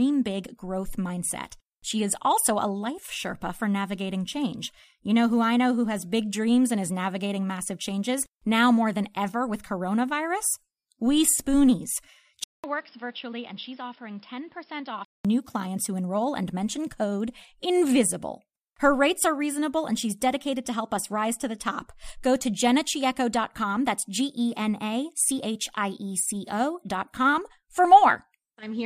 big growth mindset. She is also a life Sherpa for navigating change. You know who I know who has big dreams and is navigating massive changes now more than ever with coronavirus? We Spoonies. Gena works virtually and she's offering 10% off to new clients who enroll and mention code INVISIBLE. Her rates are reasonable and she's dedicated to help us rise to the top. Go to genachieco.com, that's G E N A C H I E C O.com for more. I'm here